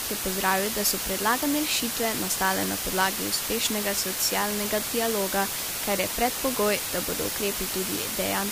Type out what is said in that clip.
je pozdravil, da so predlagane rešitve nastale na podlagi uspešnega socialnega dialoga, kar je predpogoj, da bodo ukrepi tudi dejansko